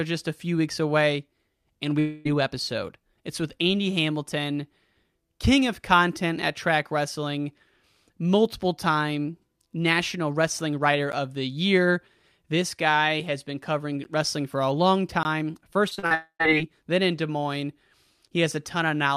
just a few weeks away, and we new episode. It's with Andy Hamilton, king of content at TrackWrestling, multiple time National Wrestling Writer of the Year. This guy has been covering wrestling for a long time, first in Iowa City, then in Des Moines. He has a ton of knowledge,